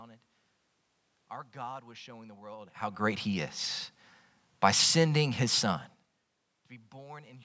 counted, our God was showing the world how great he is by sending his son to be born in